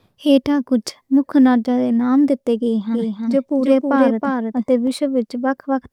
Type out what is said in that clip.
ہِتے کجھ مکھ اناج دے ناں دتے گئے ہن۔ جو پورے بھارت اتے وِشو وچ وکھ وکھ